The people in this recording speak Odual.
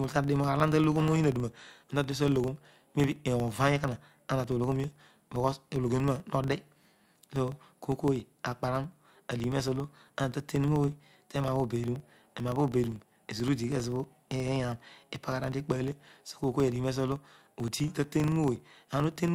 ologhi omeros modi. Koon koor eirparrem ame pezolo anty teen rasor tema, sho obedun to beduen ezira uda keena ipararian tekpale so kourkour arbe roezo lo odi faten foory